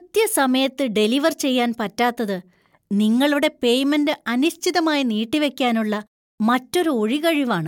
കൃത്യസമയത്ത് ഡെലിവർ ചെയ്യാൻ പറ്റാത്തത് നിങ്ങളുടെ പേയ്‌മെന്‍റ് അനിശ്ചിതമായി നീട്ടിവെക്കാനുള്ള മറ്റൊരു ഒഴികഴിവ് ആണ്.